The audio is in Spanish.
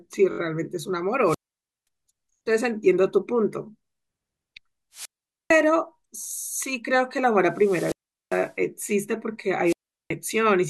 si realmente es un amor o Entonces entiendo tu punto pero sí creo que el amor a existe porque hay conexión y